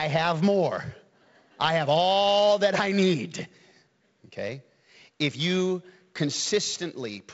have more. I have all that I need. Okay? If you consistently